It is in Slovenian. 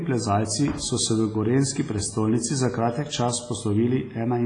plezalci so se v gorenjski prestolnici za kratek čas poslovili